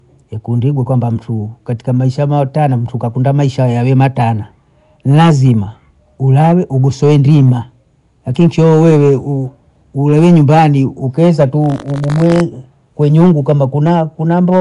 ya kundigwa kwamba mtu katika Maisha matana, mtu kakunda Maisha yaliyo matana, nlazima ulalwe ugosowe ndima, lakini chio uwewe ulaiwe nyumbani, ukesa tu, ugugwee kwe nyungu kama kuna